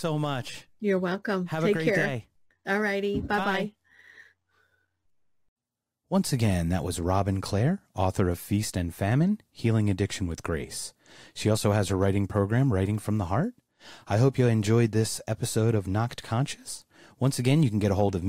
so much. You're welcome. Have Take a great care. day. All righty. Bye-bye. bye once again, that was Robin Clare, author of Feast and Famine Healing Addiction with Grace. She also has a writing program, Writing from the Heart. I hope you enjoyed this episode of Knocked Conscious. Once again, you can get a hold of